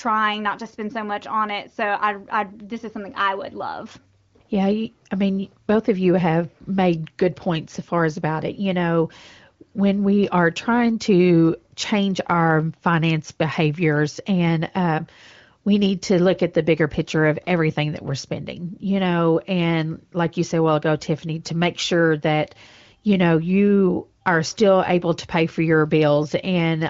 trying not to spend so much on it so i, I this is something i would love yeah you, i mean both of you have made good points so far as about it you know when we are trying to change our finance behaviors and uh, we need to look at the bigger picture of everything that we're spending, you know, and like you said a while ago, Tiffany, to make sure that you know, you are still able to pay for your bills and